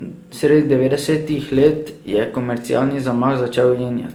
Sredi devetdesetih let je komercialni zamah začel jenjati.